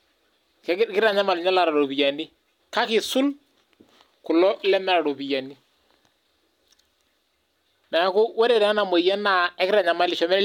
ketanyamal ninye iloota iropiyiani. Kake eisul kulo lemeeta iropiyiani. Neaku ore taa ena moyian ekeitanyamalisho melelek